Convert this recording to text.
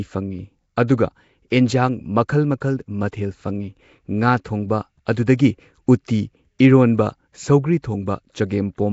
ꯐꯪꯉꯤ ꯑꯗꯨꯒ ꯏꯟꯖꯥꯡ ꯃꯈꯜ ꯃꯈꯜ ꯃꯊꯦꯜ ꯐꯪꯉꯤ꯫ ꯉꯥ ꯊꯣꯡꯕ ꯑꯗꯨꯗꯒꯤ ꯎꯇꯤ ꯏꯔꯣꯟꯕ ꯁꯧꯒ꯭ꯔꯤ ꯊꯣꯡꯕ ꯆꯥꯒꯦꯝꯄꯣꯝꯕ